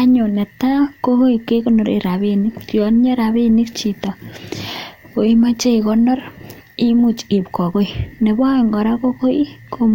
anyun, netaa ko koi kekonoren rabinik, yon itinye rabinik chito ko imoche ikonor imuch kobaa koi, nebo oeng kora ko koi